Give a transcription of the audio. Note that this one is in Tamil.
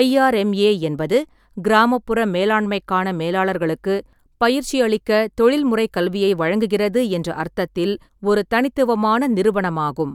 ஐ.ஆர்.எம்.ஏ என்பது கிராமப்புற மேலாண்மைக்கான மேலாளர்களுக்கு பயிற்சியளிக்க தொழில்முறை கல்வியை வழங்குகிறது என்ற அர்த்தத்தில் ஒரு தனித்துவமான நிறுவனமாகும்.